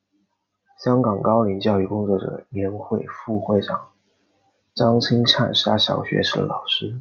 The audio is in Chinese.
香港高龄教育工作者联会副会长张钦灿是他小学时的老师